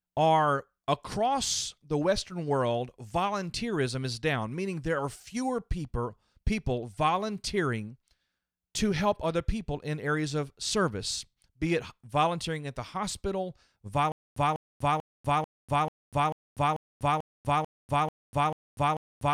are across the Western world, volunteerism is down, meaning there are fewer people people volunteering to help other people in areas of service be it volunteering at the hospital, volunteering